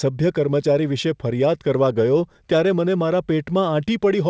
અસભ્ય કર્મચારી વિશે ફરિયાદ કરવા ગયો ત્યારે મને મારા પેટમાં આંટી પડી